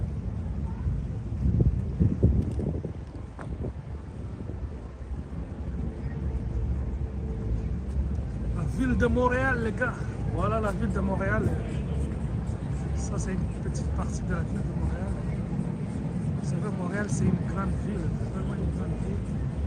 ville de Montréal, les gars. Voilà la ville de Montréal. Ça, c'est une petite partie de la ville de Montréal. Vous savez, Montréal, c'est une grande ville, vraiment une grande ville.